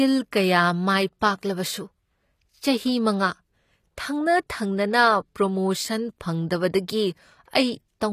ꯀꯌꯥ ꯑꯃ ꯃꯥꯏꯄꯥꯛꯂꯕꯁꯨ ꯆꯍꯤ ꯃꯉꯥ ꯊꯪꯅ ꯊꯪꯅꯅ ꯄ꯭ꯔꯣꯃꯣꯁꯟ ꯐꯪꯗꯕꯗꯒꯤ ꯑꯩ